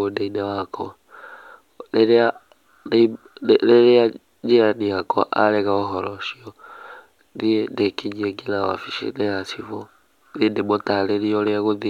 mũgũnda-inĩ wakwa. Rĩrĩa jirani yakwa arega ũhoro ũcio, thiĩ ndĩkinyie nginya obici-inĩ ya cibu, thiĩ ndĩmũtarerie ũrĩa gũthire